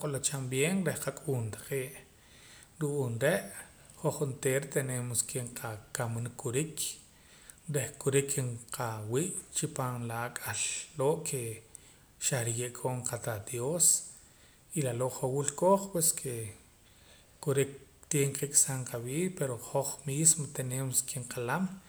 qak'ulucham bien reh qak'uun taqee' ru'uum re' hoj onteera tenemos ke nqakamana kurik reh kurik nqawii' chipaam la ak'al loo' ke xahriye' koon qataat dios y laloo' hoj wilkooj pues ke kurik tiene ke qik'saam qavida pero hoj mismo tenemos ke nqalam